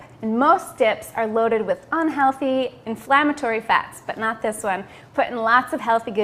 And most dips are loaded with unhealthy, inflammatory fats, but not this one, putting lots of healthy